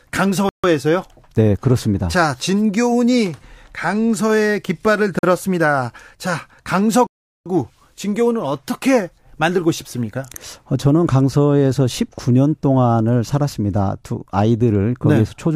강서에서요? 네, 그렇습니다. 자, 진교훈이 강서의 깃발을 들었습니다. 자, 강서구 진교훈은 어떻게 만들고 싶습니까? 어, 저는 강서에서 19년 동안을 살았습니다. 두 아이들을 거기에서 네.